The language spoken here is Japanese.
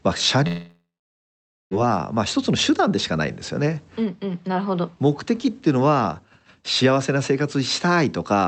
まあ、車は、まあ、一つの手段でしかないんですよね。うんうん、なるほど目的っていうのは幸せな生活したいとか